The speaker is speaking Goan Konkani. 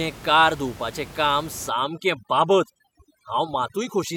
कार धुवपाचें काम सामकें बाबत, हांव मातूय खोशी